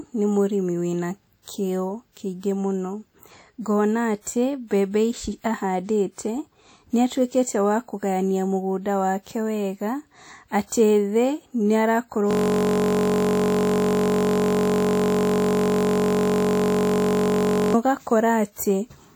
nĩ mũrĩmi wĩna kĩo kĩingĩ mũno. Ngona atĩ, mbembe ici ahandĩte, nĩ atuĩkĩte wa kũgayania mũgũnda wake wega, atĩ thĩ, nĩ arakorwo ũgakora atĩ